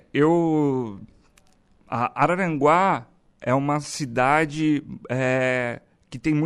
eu. Araranguá é uma cidade é, que tem